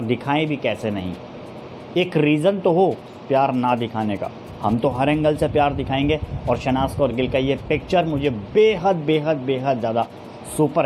दिखाएं भी कैसे नहीं एक रीज़न तो हो प्यार ना दिखाने का हम तो हर एंगल से प्यार दिखाएंगे और शनाज और गिल का ये पिक्चर मुझे बेहद बेहद बेहद ज़्यादा सुपर